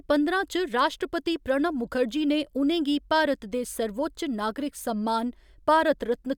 पंदरां च राश्ट्रपति प्रणब मुखर्जी ने उ'नें गी भारत दे सर्वोच्च नागरिक सम्मान भारत रत्न